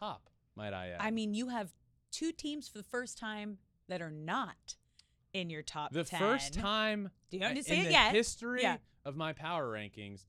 top, might I add. I mean, you have two teams for the first time that are not in your top the 10. first time Do you understand in the yet? history yeah. of my power rankings